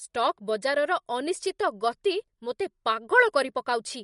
Stock ବଜାରର ଅନିଶ୍ଚିତ ଗତି ମୋତେ ପାଗଳ କରିପକାଉଛି!